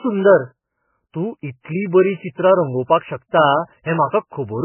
सुंदर! तूं इतली बरी चित्रां रंगोवपाक शकता हें म्हाका खबरूच